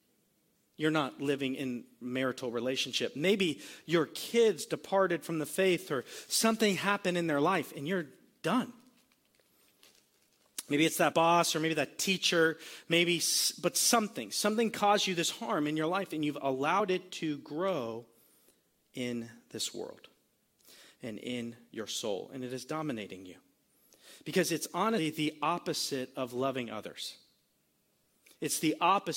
You're not living in marital relationship. Maybe your kids departed from the faith or something happened in their life and you're done. Maybe it's that boss or maybe that teacher, maybe, but something. Something caused you this harm in your life and you've allowed it to grow in this world and in your soul. And it is dominating you because it's honestly the opposite of loving others. It's the opposite